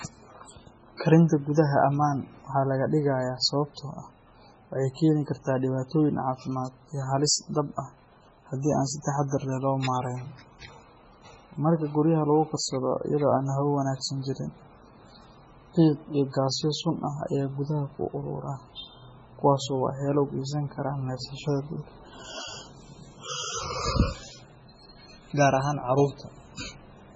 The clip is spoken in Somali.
Karinta gudaha ammaan waxaa laga digayaa sababtoo ah waxay keeni kartaa dhibaatooyin caafimaad iyo halis dab ah haddii aan si taxaddar leh loo maareyn. Marka guryaha lagu karsado iyadoo aan hawo wanaagsan jirin, qiiq iyo gaasyo sun ah ayaa gudaha ku urura kuwaas oo waxyeello u geysan kara neefsashada dadka gaar ahaan carruurta,